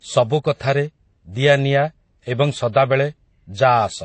ସବୁକଥାରେ, ଦିଆନିଆ, ଏବଂ ସଦାବେଳେ, ଯାଆଆସ